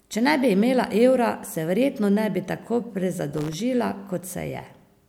Če ne bi imela evra, se verjetno ne bi tako prezadolžila, kot se je.